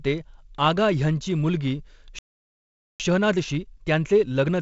आगा ह्यांची मुलगी शहनाजशी त्यांचे लग्न